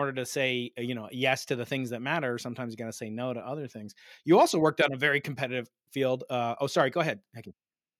order to say uh, you know yes to the things that matter, sometimes you got to say no to other things. You also worked on a very competitive field. Uh, oh, sorry. Go ahead. you